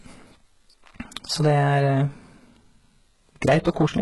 Så det er greit og koselig.